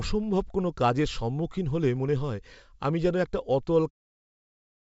অসম্ভব কোনও কাজের সম্মুখীন হলে মনে হয় আমি যেন একটা অতল খাদের কিনারায় দাঁড়িয়ে